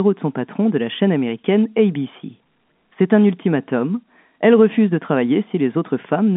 bureau de son patron de la chaîne américaine ABC. C'est un ultimatum, elle refuse de travailler si les autres femmes ne